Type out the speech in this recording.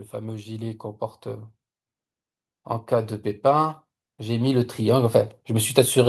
fameux gilet qu'on porte en cas de pépin. J'ai mis le triangle, enfin, je me suis assuré de